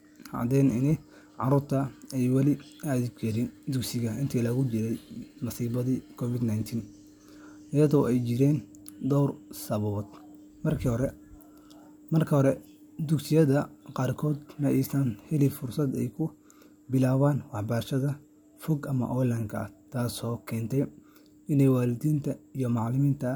caddayn in carruurtu ay weli aadi jireen dugsiga intii lagu jiray masiibadii COVID-19 iyada oo ay jireen dhowr sababood. Marka hore, dugsiyada qaarkood ma aysan helin fursad ay ku bilaabaan waxbarashada fog ama online ah, taasoo keentay in waalidiinta iyo macallimiintu